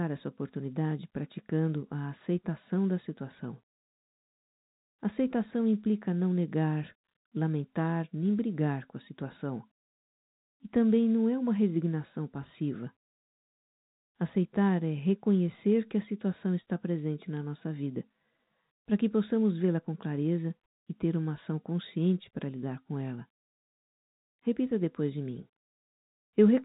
essa oportunidade praticando a aceitação da situação. Aceitação implica não negar, lamentar nem brigar com a situação, e também não é uma resignação passiva. Aceitar é reconhecer que a situação está presente na nossa vida, para que possamos vê-la com clareza e ter uma ação consciente para lidar com ela. Repita depois de mim. Eu